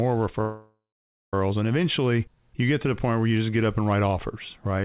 more referrals and eventually you get to the point where you just get up and write offers, right?